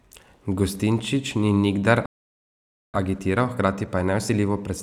Gustinčič ni nikdar agitiral, hkrati pa je nevsiljivo